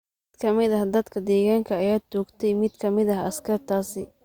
Mid kamid ah dadka deegaanka ayaa toogtay mid kamid ah askartaasi.